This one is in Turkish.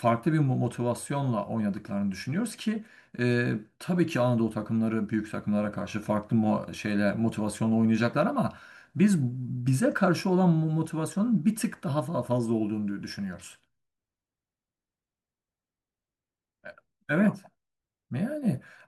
farklı bir mo- motivasyonla oynadıklarını düşünüyoruz ki e, tabii ki Anadolu takımları büyük takımlara karşı farklı mo şeyle motivasyonla oynayacaklar ama biz bize karşı olan mo- motivasyonun bir tık daha fa- fazla olduğunu dü- düşünüyoruz. E- Evet. Yani